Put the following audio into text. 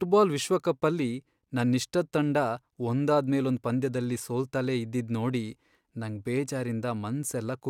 football ವಿಶ್ವಕಪ್ಪಲ್ಲಿ ನನ್ನಿಷ್ಟದ್ ತಂಡ ಒಂದಾದ್ಮೇಲೊಂದ್ ಪಂದ್ಯದಲ್ಲಿ ಸೋಲ್ತಲೇ ಇದ್ದಿದ್ ನೋಡಿ ನಂಗ್ ಬೇಜಾರಿಂದ ಮನ್ಸೆಲ್ಲ